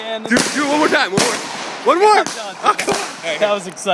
man. Do, do it one more time. One more. One more. Oh, that was exciting